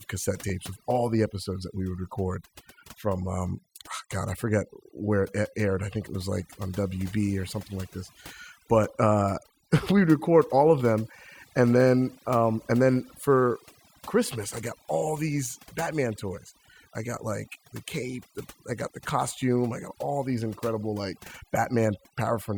cassette tapes of all the episodes that we would record from, um, ah, God, I forget where it aired. I think it was like on WB or something like this. But uh, we would record all of them. And then, um, and then for Christmas, I got all these Batman toys. I got like the cape, the, I got the costume, I got all these incredible like Batman paraphernalia